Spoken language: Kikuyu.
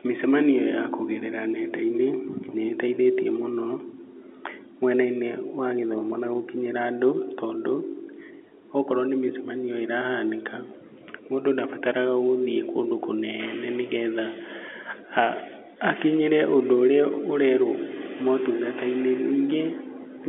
Mĩcemanio ya kũgerera nenda-inĩ nĩĩteithĩtie mũno mwena-inĩ wa gĩthomo na gũkinyĩra andũ, tondũ okorwo nĩ mĩcemanio ĩrahanĩka, mũndũ ndabataraga gũthiĩ kũndũ kũnene nĩgetha akinyĩre ũndũ ũrĩa ũrerwo motungata-inĩ. Nĩngĩ